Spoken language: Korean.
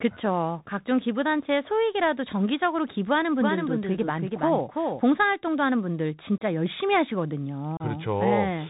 그쵸. 각종 기부단체에 소액이라도 정기적으로 기부하는 분들도 되게 많고, 봉사활동도 하는 분들 진짜 열심히 하시거든요. 그렇죠. 네.